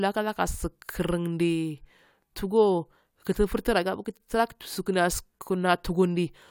kulakashikirundee huggo tufurgubo tura sukinturagundi